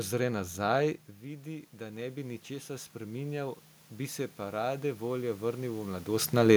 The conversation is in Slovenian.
ozre nazaj, vidi, da ne bi ničesar spreminjal, bi se pa rade volje vrnil v mladostna